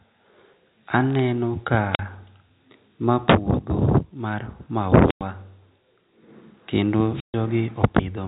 aneno ka mae puotho mar maua, kendo jogi opitho